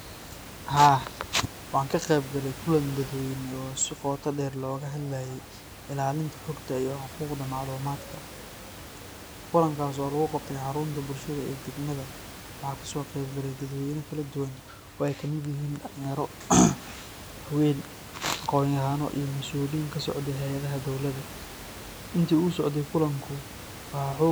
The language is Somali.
Haa. wanka qeb gale kulan dad weyne o si qoto dheer looga hadlaye illalinta xogta iyo xuquuqda macluumadka, kulankaas oo lugu qabte harunta bulshada ee deegmada waxa kaso qeb gale daaweyna kala duban oo ay kamid yihiin dhalin yaro, haweeyn, aqonyahanin iyo mas'uliyo kasocdo qeybaha diwladaa, intu uu socde kullanku waxa xooga